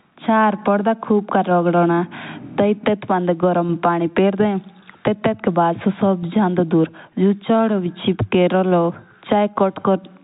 चार साथ गरम पानी ते कोर्डे या टीबी